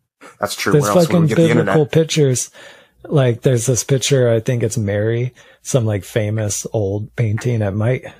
That's true. There's fucking biblical the pictures. Like there's this picture. I think it's Mary, some like famous old painting. It might